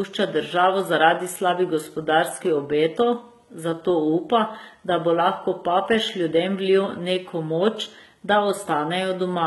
državo zaradi slabih gospodarskih obetov, zato upa, da bo lahko papež ljudem vlil neko moč, da ostanejo doma.